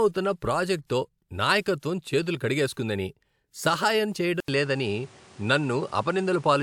ప్రాజెక్ట్తో నాయకత్వం చేతులు కడిగేస్కుందని, సహాయం చేయడం లేదని నన్ను అపనిందల పాలు